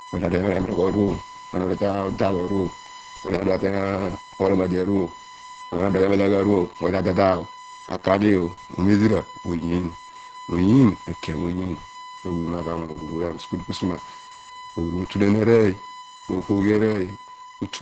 ana udua to odau aru o ana udua temirikpoko aru o ana udua tokolomade aru o ana udua emelego aru akani o oomezira oyiin otulan